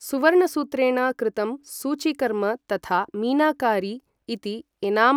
सुवर्णसूत्रेण कृतं सूचीकर्म तथा मीनाकारी इति एनामल्